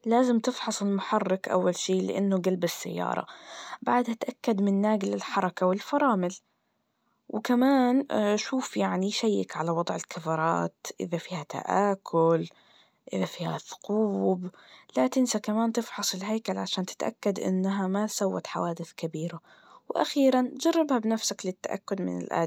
لازم تفحص المحرك أول شي لأنه قلب السيارة, بعدها اتاكد من ناقل الحركة والفرامل, وكمان شوف يعني شيك على وضع الكفرات إذا فيا تآكل, فيها ثقوب, لا تنسى كمان تفحص الهيكل عشان تتأكد إنها ما سوت حوادث كبيرة, وأخيراً, جربها بنفسك للتأكد من الأداء